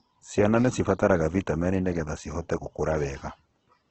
ciana nĩ cibataraga vitamini nĩgetha cihote gũkura wega.